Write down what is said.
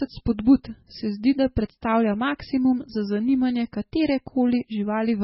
spodbud se zdi, da predstavlja maksimum za zanimanje katerekoli živali v